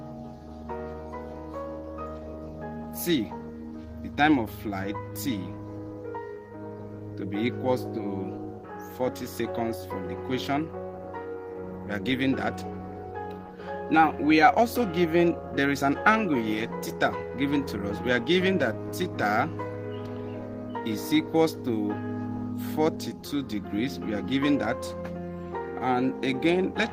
T, the time of flight T be equals to 40 seconds from the equation. We are given that. Now, we are also given, there is an angle here, theta, given to us. We are given that theta is equals to 42 degrees. We are given that. And again, let's